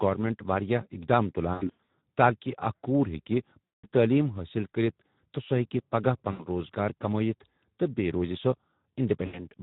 government واریاہ اقدام تُلان تاکہ اکھ کوٗر ہیکہِ تعلیم حٲصل کرتھ تہٕ سۄ ہیکہِ پگاہ پنُن روزگار کمایِتھ تہِ بیٚیہِ روزِ سۄ اِنڈپینڈنٹ